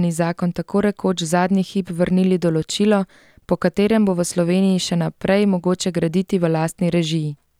zakon tako rekoč zadnji hip vrnili določilo, po katerem bo v Sloveniji še naprej mogoče graditi v lastni režiji.